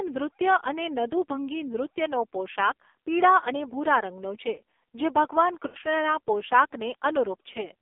નૃત્ય અને નદુભંગી નૃત્યનો પોષાક પીળા અને ભૂરા રંગનો છે, જે ભગવાન કૃષ્ણના પોશાકને અનુરૂપ છે.